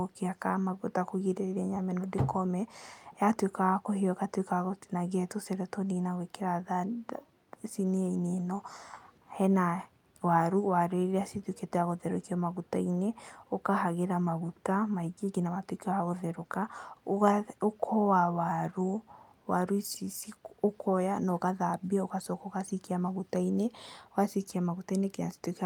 ũkĩhakaga maguta kũgirĩrĩria nyama ĩno ndĩkome, yatuĩka ya kũhĩa ũgatuĩka wa gũtinangia tũcere tũnini na gwĩkĩra thani sinia -inĩ ĩno, hena waru, waru iria cituĩkĩte wa gũtherũkio maguta-inĩ, ũkahagĩra maguta maingĩ nginya ĩgatuĩka wa gũtherũka, ũkoa waru, waru ici ũkoya na ũgathambia ũgacoka ũgacikia maguta-inĩ, ũgacikia maguta-inĩ nginya cituĩke